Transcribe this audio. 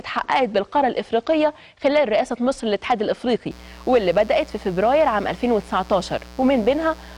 اتحققت بالقارة الإفريقية خلال رئاسة مصر للاتحاد الإفريقي واللي بدأت في فبراير عام 2019 ومن بينها